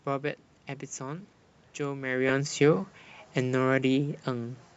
Robert Ibbetson Jo Marion Seow and Norothy Ng